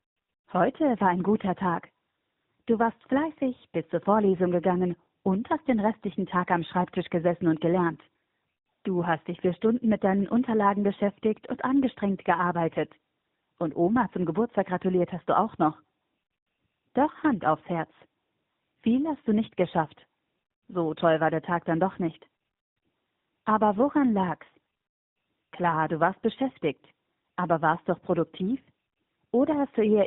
Heute war ein guter Tag. Du warst fleißig, bist zur Vorlesung gegangen und hast den restlichen Tag am Schreibtisch gesessen und gelernt. Du hast dich für Stunden mit deinen Unterlagen beschäftigt und angestrengt gearbeitet. Und Oma zum Geburtstag gratuliert hast du auch noch. Doch Hand aufs Herz. Viel hast du nicht geschafft. So toll war der Tag dann doch nicht. Aber woran lag's? Klar, du warst beschäftigt, aber warst doch produktiv? Oder hast du eher